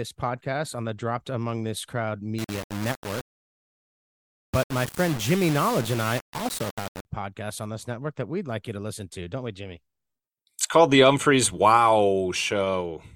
this podcast on the Dropped Among This Crowd Media Network. But my friend Jimmy Knowledge and I also have a podcast on this network that we'd like you to listen to, don't we, Jimmy? It's called the Umphrey's Wow Show.